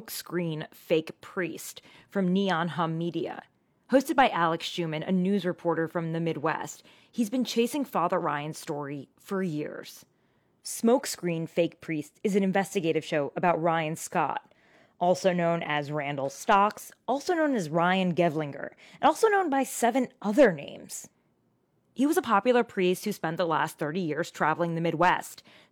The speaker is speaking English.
Smokescreen Fake Priest from Neon Hum Media. Hosted by Alex Schuman, a news reporter from the Midwest, he's been chasing Father Ryan's story for years. Smokescreen Fake Priest is an investigative show about Ryan Scott also known as Randall Stocks, also known as Ryan Gevlinger, and also known by seven other names. He was a popular priest who spent the last 30 years traveling the Midwest,